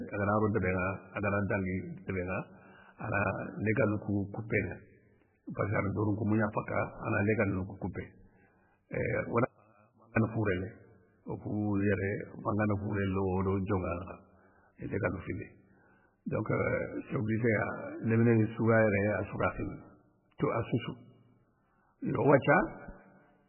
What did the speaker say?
agana ro débé nŋa, agana dangui débé nŋa, ana légal ni kou koupéna, passka ni dorin nkoumou gna faka. ana légal ni kou koupé, éuuh ni fouré léy, okou yéré mangani fouré lo odo dionga nakha, légalou fili, don sé obligé léminé sou ga yéré assou ray khignini, tou assoussou. Yo wathia,